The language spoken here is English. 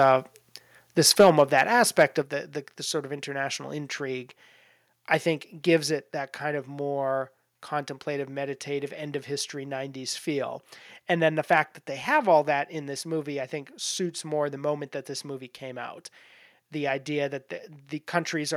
uh, this film of that aspect of the, the, the sort of international intrigue, I think gives it that kind of more contemplative, meditative, end of history 90s feel. And then the fact that they have all that in this movie, I think, suits more the moment that this movie came out. The idea that the, the countries